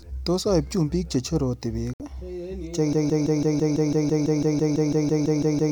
Tos aip chumbik chechoroti beek